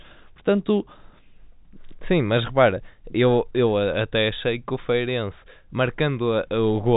Portanto. Sim, mas repara, eu, eu até achei que o Feirense, marcando a, a, o